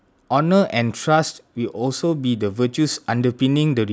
honour and trust will also be the virtues underpinning the